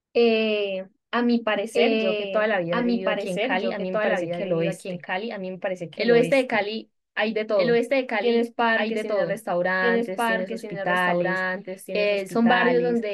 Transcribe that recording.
Eh, a mi parecer, yo que toda la vida he vivido aquí en Cali, a mí me parece que el oeste. El oeste de Cali hay de todo. Tienes parques, tienes restaurantes, tienes hospitales.